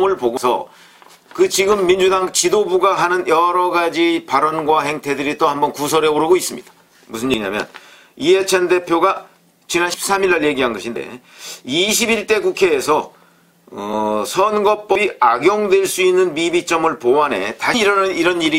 보고 나서 그 지금 민주당 지도부가 하는 여러 가지 발언과 행태들이 또 한번 구설에 오르고 있습니다. 무슨 얘기냐면 이해찬 대표가 지난 13일 날 얘기한 것인데 21대 국회에서 어, 선거법이 악용될 수 있는 미비점을 보완해 다시는 이런, 이런 일이